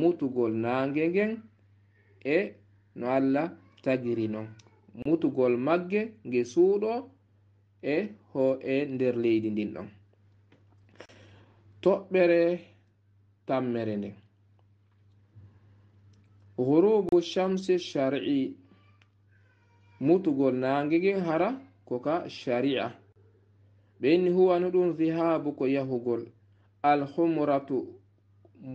mutugol nange ngen e no allah tagiri noon mutugol magge nge suuɗo e ho e nder leydi ndin ɗon toɓɓere tammere nden gurubu shamsi shari'i mutugol nangege hara koka shari'a ɓeni huwanu ɗum dhihabu ko yahugol alhumratu